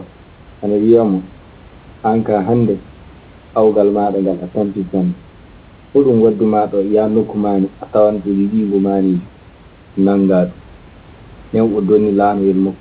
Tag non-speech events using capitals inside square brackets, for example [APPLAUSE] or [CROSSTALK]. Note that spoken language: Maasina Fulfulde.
fooɗo ndirtee e muuɗum koo! [HESITATION] cordi yo huunde non nde min njiɗi sanne. Saka maaderema nokku amen oo Maasina yimɓe ana njiɗi cordi faa ɗoo haatata; beetee fuu ɗum yimɓe ñaamata.